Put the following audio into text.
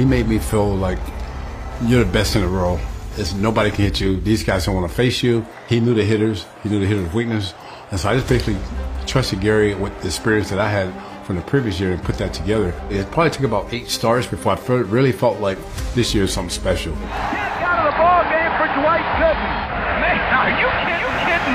made me feel like you're the best in the world nobody can hit you. These guys don't want to face you. He knew the hitters. He knew the hitter's weakness. And so I just basically trusted Gary with the experience that I had from the previous year and put that together. It probably took about eight starts before I really felt like this year is something special. strikeout of the ball game for Dwight Gooden. Man, are you kidding